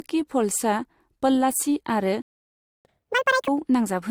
monkey फ'ल्सआ, प'ल्लाची आरो वालपराईखौ नांजाबहोनाय